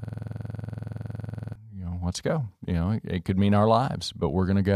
You know, let's go. You know, it, it could mean our lives, but we're going to